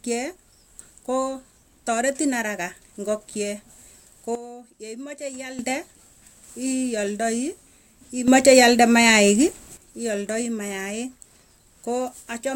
koo toretin arakaa ngokie koo yeimeche ialde ialdai imeche ialde mayai koo achame